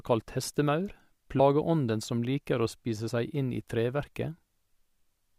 kalt hestemaur, plageånden som liker å spise seg inn i treverket?